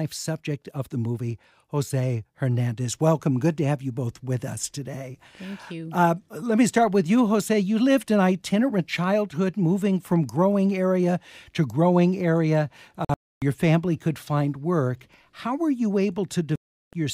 subject of the movie, Jose Hernandez. Welcome. Good to have you both with us today. Thank you. Uh, let me start with you, Jose. You lived an itinerant childhood, moving from growing area to growing area uh, where your family could find work. How were you able to devote